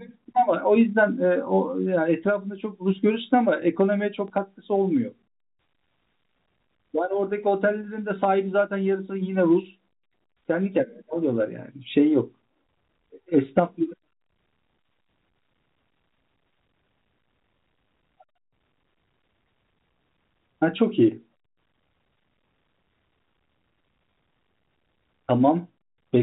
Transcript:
görürsün ama o yüzden e, o yani etrafında çok Rus görürsün ama ekonomiye çok katkısı olmuyor. Yani oradaki otellerin de sahibi zaten yarısı yine Rus. Kendi kendine alıyorlar yani. Şey yok. Esnaf bizden ha, çok iyi. Tamam.